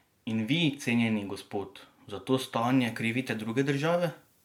In vi, cenjeni gospod, za to stanje krivite druge države?